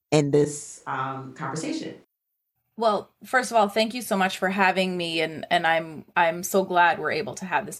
end this um, conversation? Well, first of all, thank you so much for having me, and and I'm I'm so glad we're able to have this